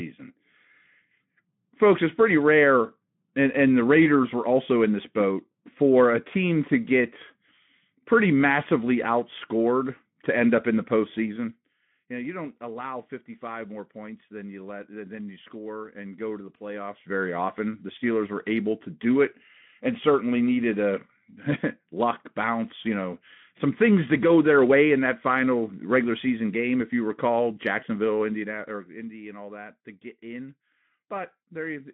season folks, it's pretty rare, and, and the Raiders were also in this boat, for a team to get pretty massively outscored to end up in the postseason. You know, you don't allow 55 more points than you let than you score and go to the playoffs very often. The Steelers were able to do it and certainly needed a luck bounce, you know, some things to go their way in that final regular season game if you recall Jacksonville, Indiana or Indy and all that to get in. But there you